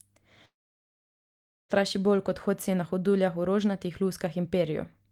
prestraši bolj kot hodci na hoduljah v rožnatih luskah in perju.